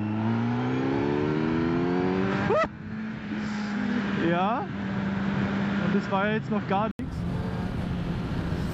Ja, und das war jetzt noch gar nichts.